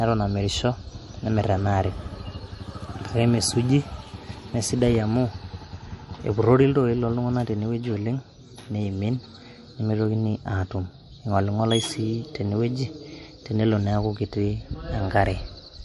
neton amirisho nemirr ena are kake mee suuji meesidai amu epurrori iltoi loltung'anak tenewueji oleng neimin nemitokini atum, ing'oling'olae sii tenewueji tenelo neeku kiti enkare.